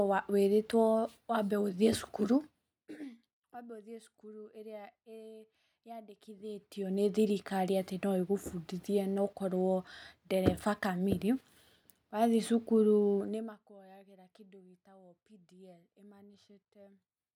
wĩrĩtwo wambe ũthiĩ cukuru, wambe ũthiĩ cukuru ĩrĩa ĩyandĩkithĩtio nĩ thirikari atĩ noĩgũbundithie na ũkorwo ndereba kamiri, wathiĩ thukuru nĩmakuoyagĩra kĩndũ gĩtagwo PDL, ĩmanicĩte